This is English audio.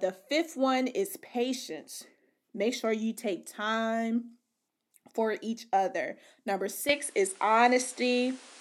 the fifth one is patience. Make sure you take time for each other. Number six is honesty.